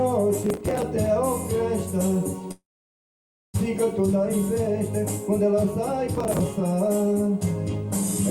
Note que até a orquestra Fica toda em festa Quando ela sai para dançar